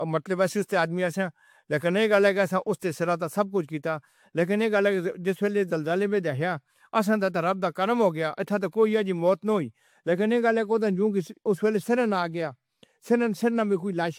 لیکن اک الگ جیس پہلے دلدلے میں ڈھایا اسنندا کرم ہو گیا۔ اچھا تو کوئی موت نہیں ہوئی لیکن اک الگ